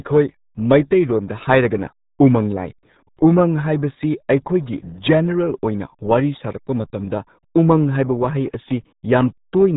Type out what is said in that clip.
ꯑꯩꯈꯣꯏ ꯃꯩꯇꯩꯔꯣꯟꯗ ꯍꯥꯏꯔꯒꯅ ꯎꯃꯪ ꯂꯥꯏ ꯎꯃꯪ ꯍꯥꯏꯕꯁꯤ ꯑꯩꯈꯣꯏꯒꯤ ꯖꯦꯅꯦꯔꯦꯜ ꯑꯣꯏꯅ ꯋꯥꯔꯤ ꯁꯥꯔꯛꯄ ꯃꯇꯝꯗ ꯎꯃꯪ ꯍꯥꯏꯕ ꯋꯥꯍꯩ ꯑꯁꯤ ꯌꯥꯝ ꯇꯣꯏꯅ